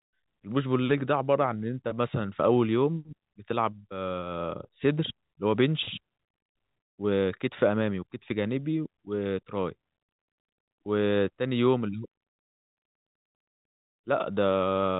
البوش بول ليج ده عبارة عن إن أنت مثلا في أول يوم بتلعب آه، صدر اللي هو بنش وكتف أمامي وكتف جانبي وتراي وتاني يوم اللي هو لا ده